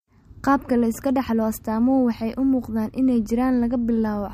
Qaabka la iska dhaxlo, astaamuhu waxay u muuqdaan inay jiraan laga bilaabo